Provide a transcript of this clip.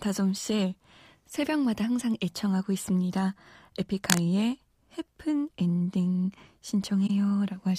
다솜 씨 새벽마다 항상 애청하고 있습니다. 에픽하이의 해픈 엔딩 신청해요라고